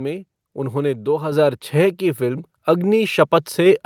जन्मे, उन्होंने दो हजार छः की फ़िल्म अग्नि शपथ से